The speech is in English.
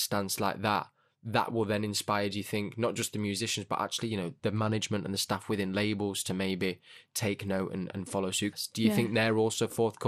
stance like that, that will then inspire, do you think, not just the musicians, but actually, you know, the management and the staff within labels to maybe take note and, and follow suit. Do you yeah. think they're also forthcoming